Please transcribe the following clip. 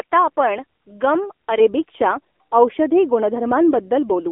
आता आपण गम अरेबिकच्या औषधी गुणधर्मांबद्दल बोलू.